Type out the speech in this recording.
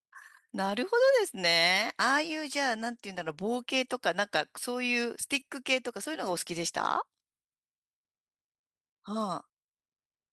なるほどですね。ああいう、じゃあ、なんていうんだろう、棒系とか、なんか、そういう、スティック系とか、そういうのがお好きでしたはあ。